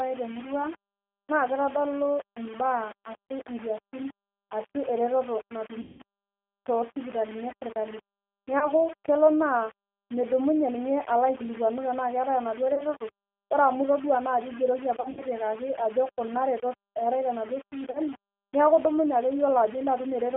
temurua naa kitodolu ibaa ashu inkiyasin ashu eretoto natumi too isippitali oo ilmasai , neeku idumunye